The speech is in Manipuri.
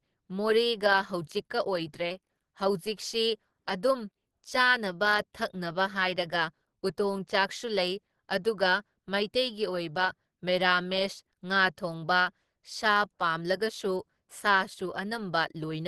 ꯃꯣꯔꯦꯒ ꯍꯧꯖꯤꯛꯀ ꯑꯣꯏꯗ꯭ꯔꯦ, ꯍꯧꯖꯤꯛꯁꯤ ꯑꯗꯨꯝ ꯆꯥꯅꯕ ꯊꯛꯅꯕ ꯍꯥꯏꯔꯒ ꯎꯇꯣꯡ ꯆꯥꯛꯁꯨ ꯂꯩ, ꯑꯗꯨꯒ ꯃꯩꯇꯩꯒꯤ ꯑꯣꯏꯕ ꯃꯦꯔꯥꯃꯦꯁ, ꯉꯥ ꯊꯣꯡꯕ, ꯁꯥ ꯄꯥꯝꯂꯒꯁꯨ ꯁꯥꯁꯨ ꯑꯅꯝꯕ ꯂꯣꯏꯅ